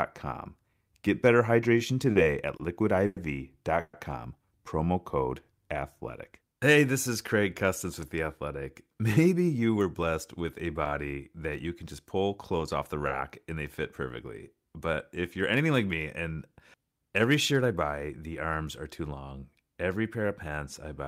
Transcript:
Get better hydration today at liquidiv.com, promo code ATHLETIC. Hey, this is Craig Custance with The Athletic. Maybe you were blessed with a body that you can just pull clothes off the rack and they fit perfectly. But if you're anything like me, and every shirt I buy, the arms are too long. Every pair of pants I